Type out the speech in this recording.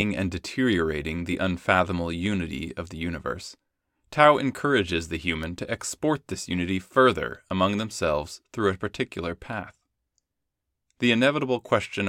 and deteriorating the unfathomable unity of the universe, Tao encourages the human to export this unity further among themselves through a particular path the inevitable question